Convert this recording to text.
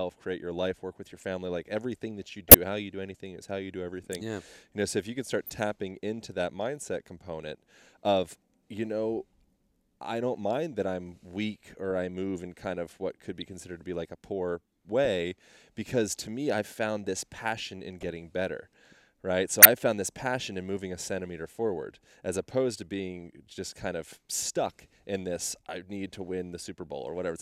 create your life, work with your family, like everything that you do, how you do anything is how you do everything. Yeah. You know, so if you can start tapping into that mindset component of, you know, I don't mind that I'm weak or I move in kind of what could be considered to be like a poor way because to me I've found this passion in getting better right? So I found this passion in moving a centimeter forward as opposed to being just kind of stuck in this, I need to win the Super Bowl or whatever. It's